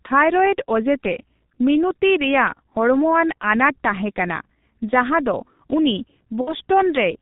thyroid ᱚᱡᱮᱛᱮ ᱢᱤᱱᱩᱛᱤ ᱨᱮᱭᱟᱜ ᱦᱚᱲᱢᱚᱣᱟᱱ ᱟᱱᱟᱴ ᱛᱟᱦᱮᱸᱠᱟᱱᱟ, ᱡᱟᱦᱟᱫᱚ ᱩᱱᱤ ᱵᱳᱥᱴᱚᱱ ᱨᱮᱭ